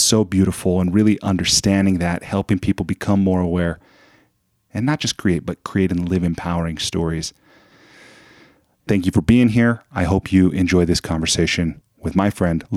so beautiful and really understanding that, helping people become more aware and not just create, but create and live empowering stories. Thank you for being here. I hope you enjoy this conversation with my friend,